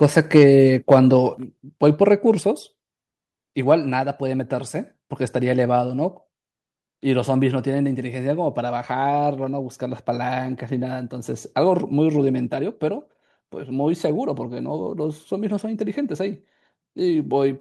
Cosa que cuando voy por recursos, igual nada puede meterse, porque estaría elevado, ¿no? Y los zombies no tienen la inteligencia como para bajarlo, no buscar las palancas ni nada. Entonces, algo ru- muy rudimentario, pero pues muy seguro, porque no, los zombies no son inteligentes ahí. Y voy,